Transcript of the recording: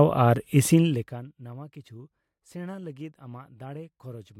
ᱟᱨ ᱤᱥᱤᱱ ᱞᱮᱠᱟᱱ ᱱᱟᱣᱟ ᱠᱤᱪᱷᱩ ᱥᱮᱬᱟ ᱞᱟᱹᱜᱤᱫ ᱟᱢᱟᱜ ᱫᱟᱲᱮ ᱠᱷᱚᱨᱚᱡ